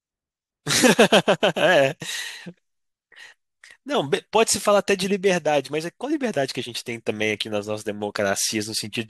É. Não, be- pode se falar até de liberdade, mas é qual liberdade que a gente tem também aqui nas nossas democracias, no sentido